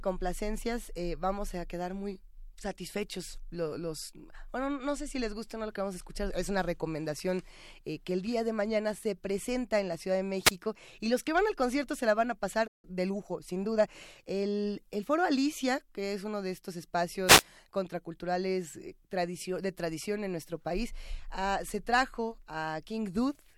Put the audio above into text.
complacencias, eh, vamos a quedar muy satisfechos los, bueno no sé si les gusta o no lo que vamos a escuchar es una recomendación eh, que el día de mañana se presenta en la Ciudad de México y los que van al concierto se la van a pasar de lujo sin duda el, el foro Alicia que es uno de estos espacios contraculturales eh, de tradición en nuestro país ah, se trajo a King Dude